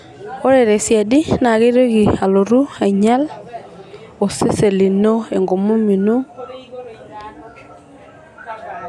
ore te siadi naa kitoki alotu ainyial osesen lino enkomom ino